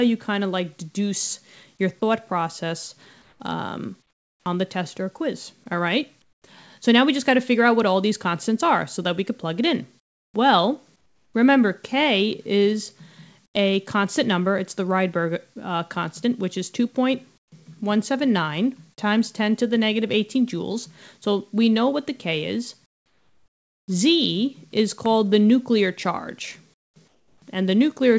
you kind of like deduce your thought process um, on the test or quiz, all right? So now we just got to figure out what all these constants are so that we could plug it in. Well, Remember, k is a constant number. It's the Rydberg uh, constant, which is 2.179 times 10 to the negative 18 joules. So we know what the k is. Z is called the nuclear charge. And the nuclear